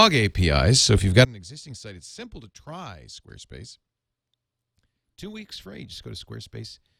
APIs. So if you've got an existing site, it's simple to try Squarespace. 2 weeks free. Just go to